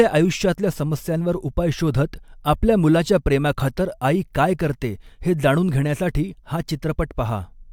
आयुष्यातल्या समस्यांवर उपाय शोधत आपल्या मुलाच्या प्रेमाखातर आई काय करते, हे जाणून घेण्यासाठी हा चित्रपट पहा.